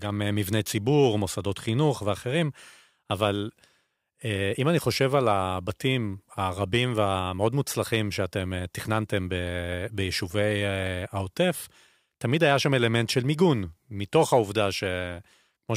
גם אה, מבני ציבור, מוסדות חינוך ואחרים, אבל אה, אם אני חושב על הבתים הרבים והמאוד מוצלחים שאתם תכננתם ב, ביישובי העוטף, תמיד היה שם אלמנט של מיגון, מתוך העובדה ש... כמו